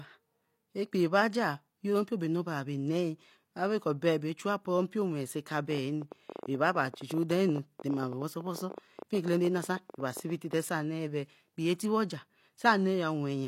ekpee ba ja abekor abe chue mpio wensokabi ebabachuchu denu in na wosowoso anu nasan akasin na bae e tiwo jar etiwo